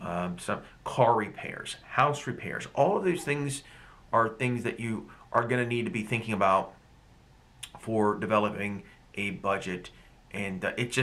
um, some car repairs, house repairs. All of those things are things that you are going to need to be thinking about for developing a budget and uh, it's just